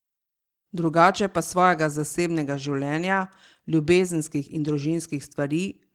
Drugače pa svojega zasebnega življenja, ljubezenskih in družinskih stvari,